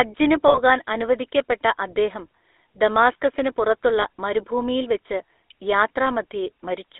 ഹജ്ജിന് പോകാൻ അനുവദിക്കപ്പെട്ട അദ്ദേഹം ദമാസ്കസിന് പുറത്തുള്ള മരുഭൂമിയിൽ വെച്ച് യാത്രാമധ്യേ മരിച്ചു.